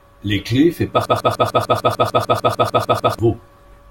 Les Clées fait partie Vaud.